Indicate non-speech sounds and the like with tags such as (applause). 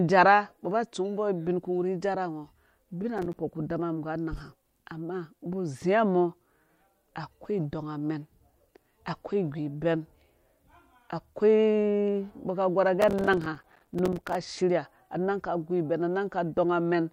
ijara umbɔ ba atsu mbɔ ubin ku wuru ijara ngo ubina ku dama nggu anang ha ama (unintelligible) akoi idɔngamɛn akoi igu ibɛn akoi umbɔ akaa agor agek anang ha unum ka shirya anang ka agu ibɛn anang ka dɔngamɛn